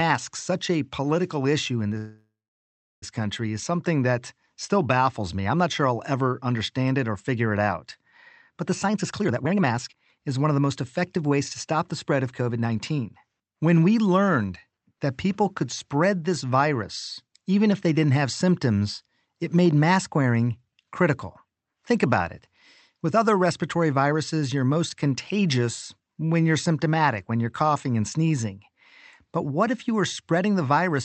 masks such a political issue in this country is something that still baffles me. I'm not sure I'll ever understand it or figure it out. But the science is clear that wearing a mask is one of the most effective ways to stop the spread of COVID 19. When we learned that people could spread this virus even if they didn't have symptoms, it made mask wearing critical. Think about it. With other respiratory viruses, you're most contagious when you're symptomatic, when you're coughing and sneezing. But what if you were spreading the virus